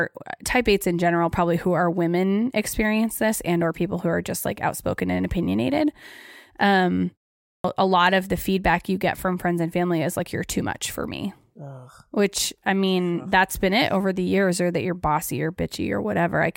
type 8s in general probably who are women experience this and or people who are just like outspoken and opinionated um know a lot of the feedback you get from friends and family is like you're too much for me Ugh. Which I mean, Ugh. that's been it over the years, or that you're bossy or bitchy or whatever. I